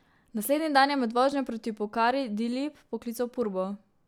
Naslednji dan je med vožnjo proti Pokari Dilip poklical Purbo.